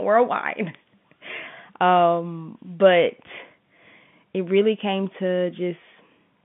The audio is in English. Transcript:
worldwide. um, but it really came to just